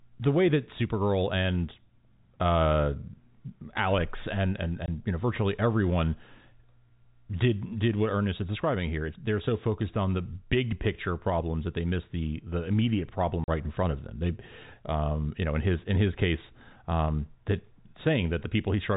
the way that Supergirl and uh, Alex and and and you know virtually everyone did did what Ernest is describing here. It's, they're so focused on the big picture problems that they miss the the immediate problem right in front of them. They, um, you know, in his in his case, um, that saying that the people he